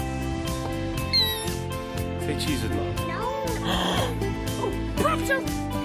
Say cheese with mom. No. oh,